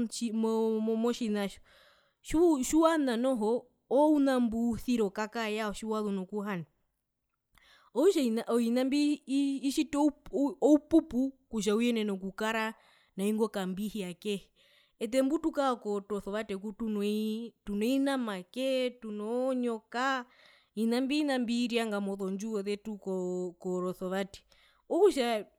motji mo mo motjinatjo tjiu tjiwana noho ouna mbusira okakaa yao tjiwazu nokuhana, okutja ovinambi ii itjita oupupu kutja uyenene okukara naingo kambihi akehe ete mbutukara koresevate mbutu oii tuno vinamakee tunoo nyokaa ovina mbi ovina mbirianga mozondjiwo zetu ko koresevate okutja